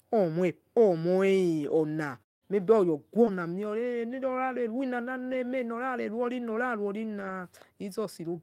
omoi omoi ona maybe oya ghumomior nirorare rue nana eme na oraru orina oraruorina ijesi robo